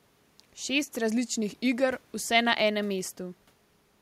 Šest različnih iger, vse na enem mestu.